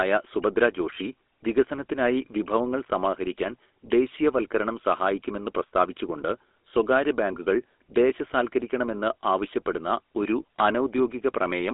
സുഭദ്രാ ജോഷി, വികസനത്തിനായി വിഭവങ്ങൾ സമാഹരിക്കാൻ ദേശീയവൽക്കരണം സഹായിക്കുമെന്ന് പ്രസ്താവിച്ചുകൊണ്ട് സ്വകാര്യബാങ്കുകൾ ദേശസാൽക്കരിക്കണമെന്ന് ആവശ്യപ്പെടുന്ന ഒരു അനൗദ്യോഗികപ്രമേയം